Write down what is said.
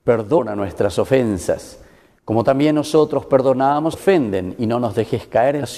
perdona nuestras ofensas, como también nosotros perdonamos ofenden, y no nos dejes caer en tentación,